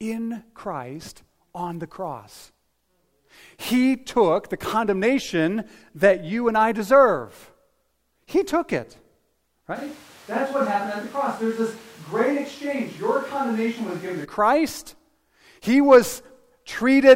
in Christ on the cross. He took the condemnation that you and I deserve. He took it, right? That's what happened at the cross. There's this great exchange. Your condemnation was given to Christ. He was treated